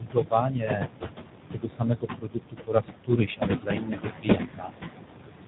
budowanie tego samego produktu po raz któryś, ale dla innego klienta.